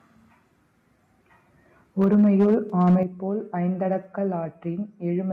ஒருமையுள் ஆமைபோல் ஐந்தடக்கல் ஆற்றின்